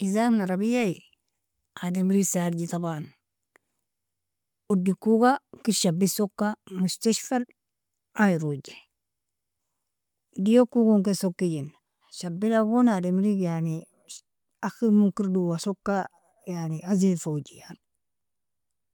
Isaaf arabiaie adameri sadje taban, udikoga ker shaben soka mustashfal iroji, diokoga ken sokijna, shabia gon adamerg yani ikhermon ker doa soka yani asafoji yani.